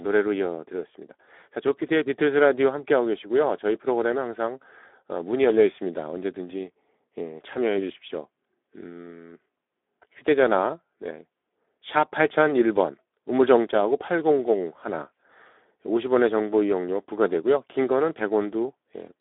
노래로 이어드렸습니다. 자, 조피디의 비틀스 라디오 함께하고 계시고요. 저희 프로그램에 항상 어, 문이 열려 있습니다. 언제든지 예, 참여해 주십시오. 음, 휴대전화 네. 샵 8001번 우물정자하고 8001 50원의 정보 이용료 부과되고요. 긴 거는 100원도 예,